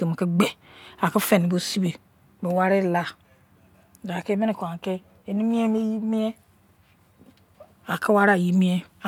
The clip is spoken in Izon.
kei gbe bo seibe waila kon aki enimieni yimie akwari-ayimie